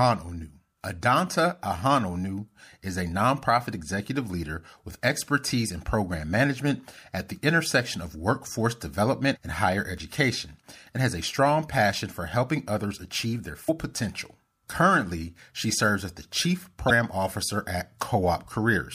Ahanonu. Adanta Ahanonu is a nonprofit executive leader with expertise in program management at the intersection of workforce development and higher education, and has a strong passion for helping others achieve their full potential. Currently, she serves as the Chief Program Officer at COOP Careers,